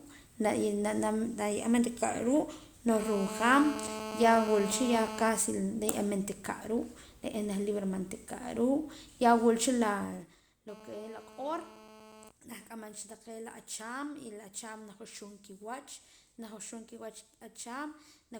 na ye'eem manteca ruu' na ruhjaam ya wula cha ya casi na ye'eem manteca' ruu' na ye'eem janaj libra manteca' ruu' ya wula cha lo que es la q'oor nah q'amancha taqee' lo que es la chaam la chaam na juxuum kiwach na juxuum kiwach achaam na